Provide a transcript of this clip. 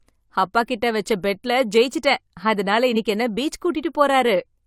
அப்பா கிட்ட வச்ச பெட்ல ஜெய்ச்சிட்டேன் அதனால இன்னிக்கு என்ன பீச் கூட்டிட்டு போறாரு .